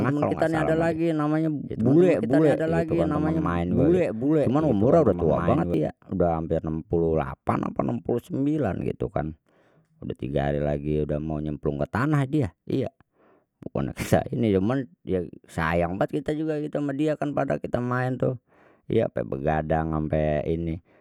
kalau enggak salah sama dia ya teman teman kita ini ada lagi namanya bule bule gitu kan teman main gue gitu cuman umurnya udah tua banget ya udah hampir enem puluh lapan apa enem puluh sembilan gitu kan, udah tiga hari lagi udah mau nyemplung ke tanah dia, iya bukan bisa ini cuma dia sayang banget kita juga kita sama dia kan pada kita main tuh ya ampe begadang ampe ini